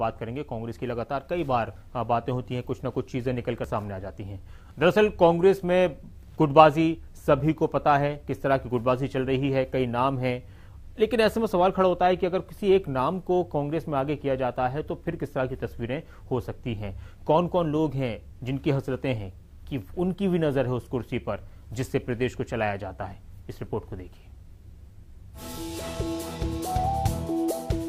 बात करेंगे कांग्रेस की लगातार कई बार हाँ, बातें होती हैं कुछ ना कुछ चीज़ें निकल कर सामने आ जाती हैं दरअसल कांग्रेस में गुटबाजी सभी को पता है किस तरह की गुटबाजी चल रही है कई नाम हैं लेकिन ऐसे में सवाल खड़ा होता है कि अगर किसी एक नाम को कांग्रेस में आगे किया जाता है तो फिर किस तरह की तस्वीरें हो सकती हैं कौन कौन लोग हैं जिनकी हसरतें हैं कि उनकी भी नज़र है उस कुर्सी पर जिससे प्रदेश को चलाया जाता है इस रिपोर्ट को देखिए